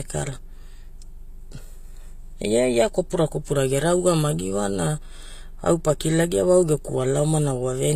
vekala. Ia kopura kopura gera ugamagi wa na au pakilagia wa au geku wala omana waveaina